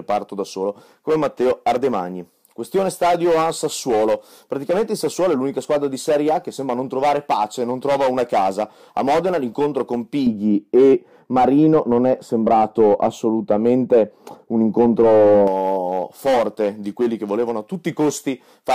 reparto da solo come Matteo Ardemagni. Questione stadio a Sassuolo. Praticamente il Sassuolo è l'unica squadra di Serie A che sembra non trovare pace, non trova una casa. A Modena l'incontro con Pighi e Marino non è sembrato assolutamente un incontro forte di quelli che volevano a tutti i costi far